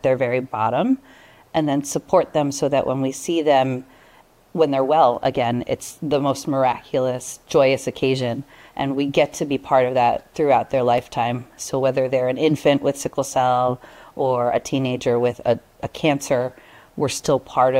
their very bottom, and then support them so that when we see them when they're well again, it's the most miraculous, joyous occasion. And we get to be part of that throughout their lifetime. So whether they're an infant with sickle cell or a teenager with a, a cancer, we're still part